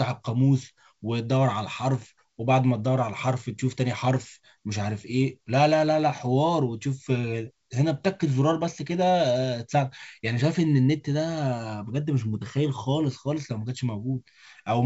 القاموس وتدور على الحرف وبعد ما تدور على الحرف تشوف تاني حرف مش عارف ايه لا لا لا لا حوار وتشوف آه، هنا بتاكد زرار بس كده تساعد يعني شايف ان النت ده بجد مش متخيل خالص خالص لو ما كانش موجود او